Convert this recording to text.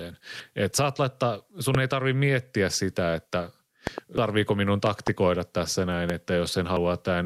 Et saat laittaa, sun ei tarvi miettiä sitä, että – tarviiko minun taktikoida tässä näin, että jos en halua, että